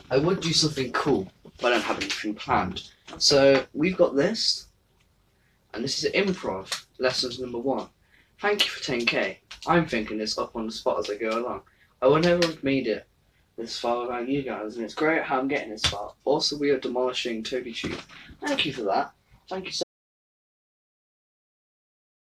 I would do something cool, but I don't have anything planned. So, we've got this, and this is improv, lessons number one. Thank you for 10k. I'm thinking this up on the spot as I go along. I would never have made it this far around you guys, and it's great how I'm getting this far. Also, we are demolishing Toby Tube. Thank you for that. Thank you so